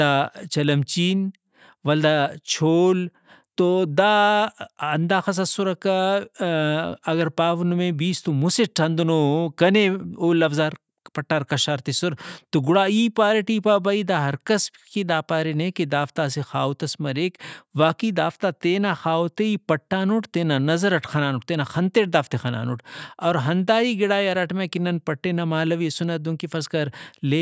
ولدا چلمچین ولدا چھول تو دا ہنداخس اسرکہ اگر پاو نمے بیستُ مُسٹ ہندنو کنے او لوظاک پٹار کشار تسُر تو گڑا ای پاریٹ ای پاو بھئی دا ہر کس کہ دا پارینے کہ دافتا اسہ خاہوت ئس مریک واقعی دافتا تینا خاہوتے ای پٹانٹ تینا نظرٹ خنانُٹ تینا خنتیٹ دافتے خنانٹ۔ اور ہنداہی گڑائے ہراٹائما کہ نن پٹنہ مالو ہیسنہ دہن کہ فرض کر لیو